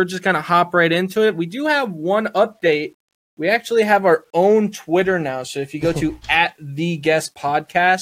just going to hop right into it. We do have one update. We actually have our own Twitter now. So if you go to at the guest podcast,